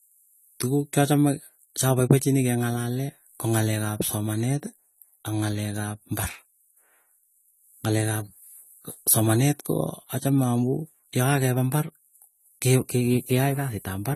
tuguk cha chame cha baibachinii gengalalee go ngalek ap, somanet ii ak ngalek ab mbar. ngalek ab somanet achame am gebwaa gecher lakwet u go ye gagebee mbar ge ay gasit ab mbar